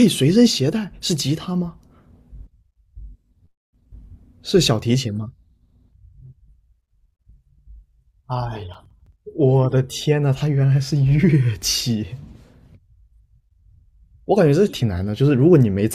以随身携带，是吉他吗？是小提琴吗？哎呀，我的天呐，它原来是乐器，我感觉这挺难的。就是如果你没